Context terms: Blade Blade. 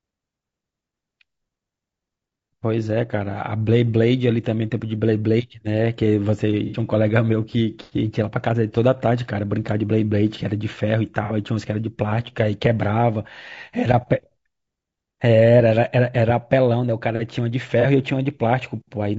Pois é, cara. A Blade Blade ali também, tempo de Blade Blade, né? Que você um colega meu que, que a gente ia lá pra casa dele toda tarde, cara, brincar de Blade Blade, que era de ferro e tal. Aí tinha uns que era de plástico, aí quebrava. Era, pe- era, era, era, era apelão, né? O cara tinha uma de ferro e eu tinha uma de plástico. Pô, aí